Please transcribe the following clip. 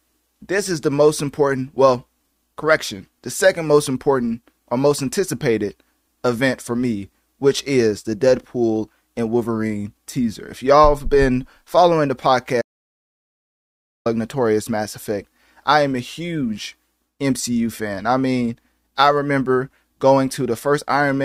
this is the most important, well, correction, the second most important or most anticipated event for me, which is the Deadpool and Wolverine teaser. If y'all have been following the podcast, plug, Notorious Mass Effect. I am a huge MCU fan. I mean, I remember going to the first Iron